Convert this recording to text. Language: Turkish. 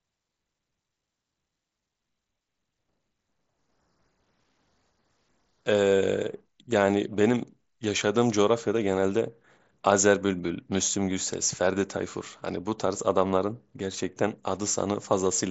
Ee, yani benim yaşadığım coğrafyada genelde Azer Bülbül, Müslüm Gürses, Ferdi Tayfur hani bu tarz adamların gerçekten adı sanı fazlasıyla